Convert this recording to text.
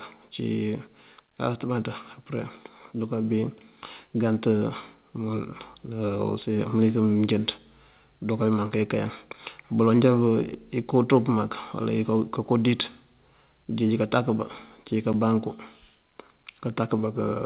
cí uyas utëbanţën apëre nëduka bí gant mul ná mëlik mënjënţ aduka maŋ kaye kayan. Baloŋ jábu iko ţop mak wala kako díţ bëjeej katakuba uncí wí kabanku, katakuba